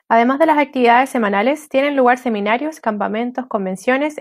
Además de las actividades semanales, tienen lugar seminarios, campamentos, convenciones,